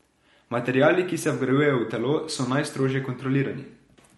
Materiali, ki se vgrajujejo v telo, so najstrožje kontrolirani.